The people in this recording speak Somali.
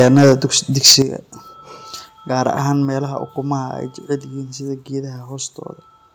dagenadha dugsiyadha gar ahan melaha ukumaha ee jecelyihin sitha geedaha hostodha